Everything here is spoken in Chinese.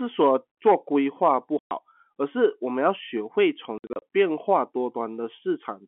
是说做规划不好，而是我们要学会从这个变化多端的市场